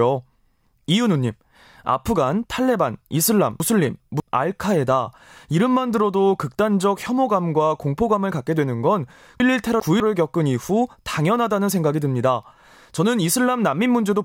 이윤우님, 아프간, 탈레반, 이슬람, 무슬림, 알카에다 이름만 들어도 극단적 혐오감과 공포감을 갖게 되는 건 9.11 테러를 겪은 이후 당연하다는 생각이 듭니다. 저는 이슬람 난민 문제도